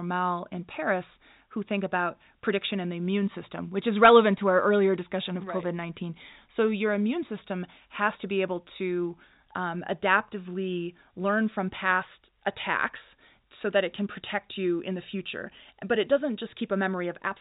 Normale in Paris who think about prediction in the immune system, which is relevant to our earlier discussion of right. COVID 19. So, your immune system has to be able to um, adaptively learn from past attacks so that it can protect you in the future. But it doesn't just keep a memory of